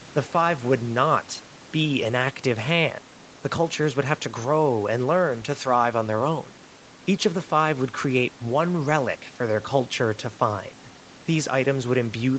the five would not be an active hand. The cultures would have to grow and learn to thrive on their own. Each of the five would create one relic for their culture to find. These items would imbue